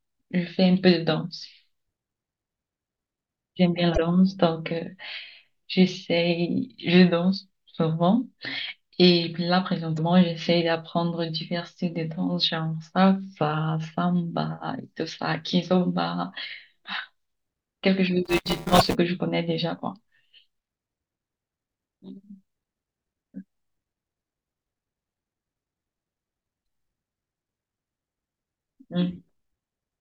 je fais un peu de danse. J'aime bien danse, donc euh, j'essaye, je danse souvent. Et puis là, présentement, j'essaye d'apprendre divers styles de danse, genre salsa, samba et tout ça, kizomba. quelque chose de différent ce que je connais déjà, quoi. Mm.